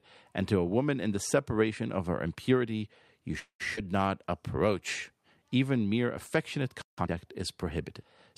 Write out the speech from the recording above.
And to a woman in the separation of her impurity, you should not approach even mere affectionate contact is prohibited.